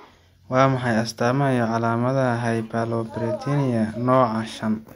Waa maxay astamaha iyo calaamadaha Hyperlipoproteinemia nooca shaan?